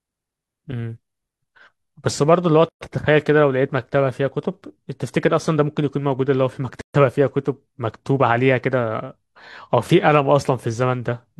مم. بس برضه اللي هو تتخيل كده لو لقيت مكتبة فيها كتب تفتكر أصلا ده ممكن يكون موجود اللي هو في مكتبة فيها كتب مكتوب عليها كده أو في قلم أصلا في الزمن ده